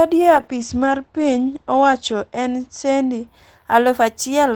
chadi e apis mar piny owacho en sendi 1,000